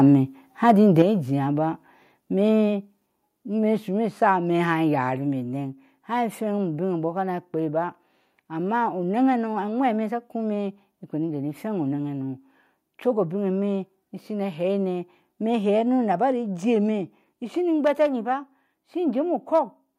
me haji dai jiya ba eme eme ishu asha i me han yarime anaŋ han fanyime ubin abɔɔ kana kpea ba, amma oneŋ hanoaŋwe me sha kɔɔ imee ikpa ni jene fan o naŋ hano cok abin eme shine haa ne me baa na nabar iji emee in shini igbataayi ba shim jemuokok